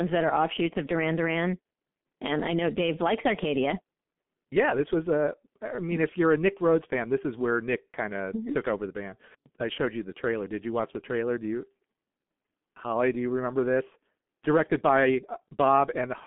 that are offshoots of Duran Duran? And I know Dave likes Arcadia. Yeah, this was a. I mean, if you're a Nick Rhodes fan, this is where Nick kind of mm-hmm. took over the band. I showed you the trailer. Did you watch the trailer? Do you, Holly? Do you remember this? directed by Bob and